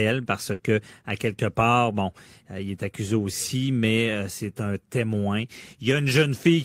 parce que à quelque part, bon, euh, il est accusé aussi, mais c'est un témoin. Il y a une jeune fille